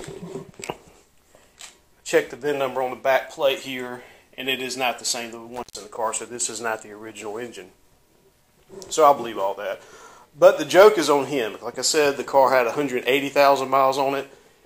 Check the VIN number on the back plate here, and it is not the same as the ones the car, so this is not the original engine. So I believe all that. But the joke is on him. Like I said, the car had 180,000 miles on it,